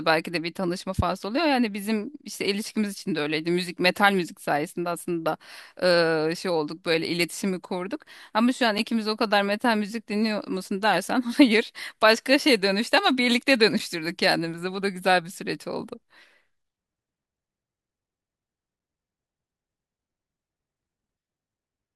belki de bir tanışma faslı oluyor yani bizim işte ilişkimiz için de öyleydi müzik metal müzik sayesinde aslında e, şey olduk böyle iletişimi kurduk ama şu an ikimiz o kadar metal müzik dinliyor musun dersen hayır başka şey dönüştü ama birlikte dönüştürdük kendimizi bu da güzel bir süreç oldu